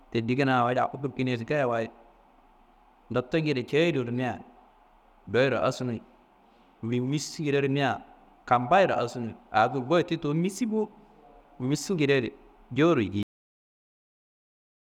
tendi kuna awo yakku gulkinadi wa ngayiwayi ndottongi cayi do rimea doyiro asuni mimissungida rimia kampayiro asuni a gurgoyi ti tuwu missi bo. Missungidadi jowuro diye